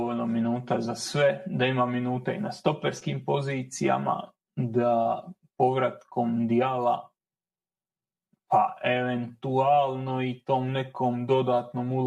dovoljno minuta za sve, da ima minute i na stoperskim pozicijama, da povratkom dijala pa eventualno i tom nekom dodatnom